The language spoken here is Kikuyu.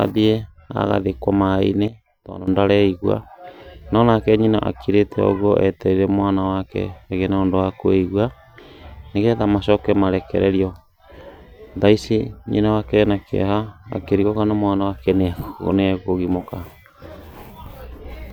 athiĩ agathĩkwo maaĩ-inĩ tondũ ndareigwa, no nake nyina akirĩte oũguo etereire mwana wake agĩe na ũndũ wakũigwa, nĩgetha macoke marekererio. Thaa ici nyina wake arĩ na kĩeha akĩrigwo kana mwana wake nĩkũgimũka.